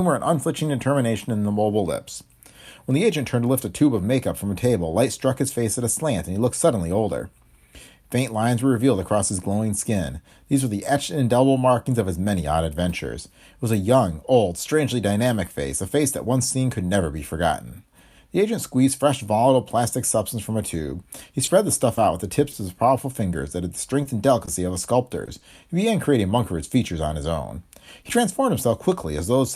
and unflinching determination in the mobile lips. When the agent turned to lift a tube of makeup from a table, light struck his face at a slant, and he looked suddenly older. Faint lines were revealed across his glowing skin. These were the etched and indelible markings of his many odd adventures. It was a young, old, strangely dynamic face, a face that once seen could never be forgotten. The agent squeezed fresh volatile plastic substance from a tube. He spread the stuff out with the tips of his powerful fingers that had the strength and delicacy of a sculptor's. He began creating Monkford's features on his own. He transformed himself quickly as those